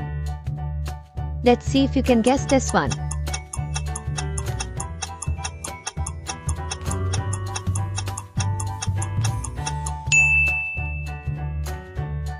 Let's see if you can guess this one.